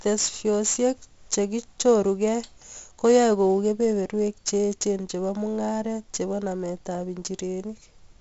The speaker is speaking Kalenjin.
Ketesyosyek chekichorugei koyoe kou kebeberweek cheechen chebo mung'areet chebo nametab injireniik.